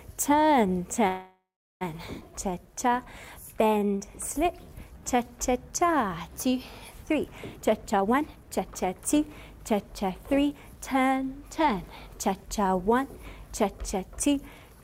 turn, turn, cha-cha-cha, bend, slip, cha-cha-cha, two, three, cha cha one, cha cha two, cha cha three, turn, turn, cha cha one, cha cha two,